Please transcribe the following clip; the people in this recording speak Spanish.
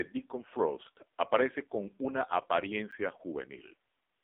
Deacon Frost aparece con una apariencia juvenil.